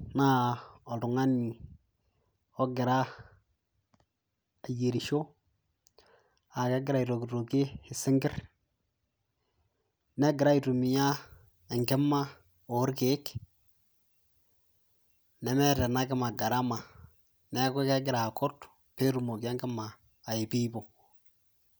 naa oltungani ogira ayierisho na kegira aitokitokie singir negira aitumia enkima orkiek nemeeta enakima garama neaku kegira akut petumoki enkima ayupuyupo.